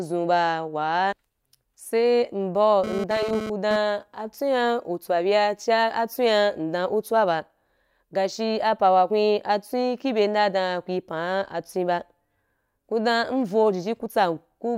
buzun ba wɛ’ɛ, sai nbau ndan yiku dan atwen utwa bi ya ciya atwen’a ndan utwa bu, “gashi” apa wa hweh twen ki ibeu da dan kui pan atwen ba. Ku dan ivo jiji ku tsa han, ku